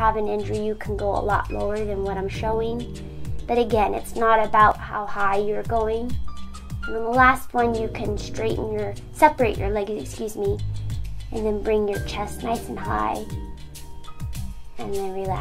have an injury, you can go a lot lower than what I'm showing. But again, it's not about how high you're going, and then the last one, you can straighten your, separate your legs, excuse me, and then bring your chest nice and high, and then relax